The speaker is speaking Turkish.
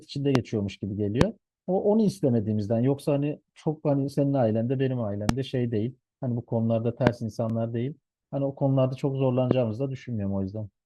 içinde geçiyormuş gibi geliyor. O onu istemediğimizden yoksa hani çok hani senin ailende benim ailemde şey değil. Hani bu konularda ters insanlar değil. Hani o konularda çok zorlanacağımızı da düşünmüyorum o yüzden.